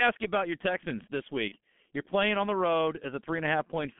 ask you about your Texans this week. You're playing on the road as a three and a half point